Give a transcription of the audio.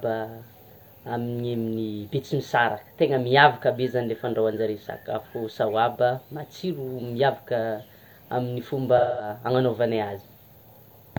amin'iny betsimisaraka, tegna miavaka be zany le fandrahoanjare sakafo saoaba matsiro miavaka amin'ny fomba hagnanaovany azy.